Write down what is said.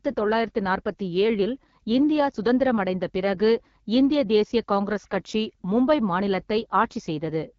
தொள்ளாயிரத்து நாற்பத்தி ஏழில் இந்தியா சுதந்திரமடைந்த பிறகு இந்திய தேசிய காங்கிரஸ் கட்சி மும்பை மாநிலத்தை ஆட்சி செய்தது.